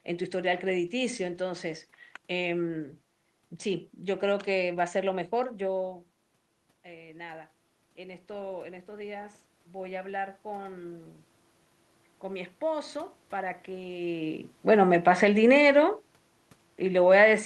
en tu historial crediticio. Entonces, em, Sí, yo creo que va a ser lo mejor. Yo, eh, nada, en esto, en estos días voy a hablar con, con mi esposo para que, bueno, me pase el dinero y le voy a decir,